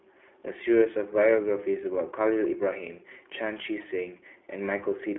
A series of biographies about Khalil Ibrahim Chan Chee Seng and Michael Seet